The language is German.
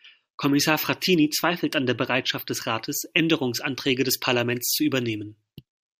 Kommissar Frattini zweifelt an der Bereitschaft des Rates, Änderungsanträge des Parlaments zu übernehmen.